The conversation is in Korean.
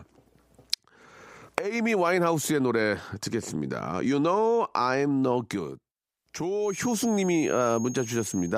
에이미 와인하우스의 노래 듣겠습니다. You know I'm no good. 조효숙님이 아, 문자 주셨습니다.